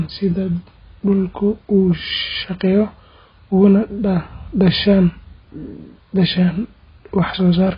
sidha dulka ushaqeyo unadashan wax sosarka